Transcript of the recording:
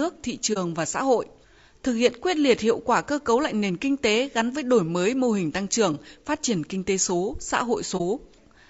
nước thị trường và xã hội thực hiện quyết liệt hiệu quả cơ cấu lại nền kinh tế gắn với đổi mới mô hình tăng trưởng phát triển kinh tế số xã hội số